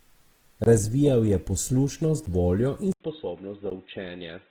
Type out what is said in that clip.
Razvijal je poslušnost, voljo in sposobnost za učenje.